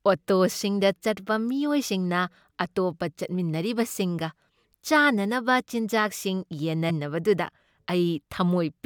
ꯑꯣꯇꯣꯁꯤꯡꯗ ꯆꯠꯄ ꯃꯤꯑꯣꯏꯁꯤꯡꯅ ꯑꯇꯣꯞꯄ ꯆꯠꯃꯤꯟꯅꯔꯤꯕꯁꯤꯡꯒ ꯆꯥꯅꯅꯕ ꯆꯤꯟꯖꯥꯛꯁꯤꯡ ꯌꯦꯟꯅꯔꯒ ꯆꯥꯃꯤꯟꯅꯕꯗꯨꯗ ꯑꯩ ꯊꯝꯃꯣꯏ